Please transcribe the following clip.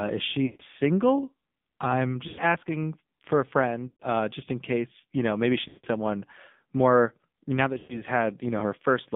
is she single? I'm just asking for a friend, uh, just in case you know maybe she someone more. Now that had you know her first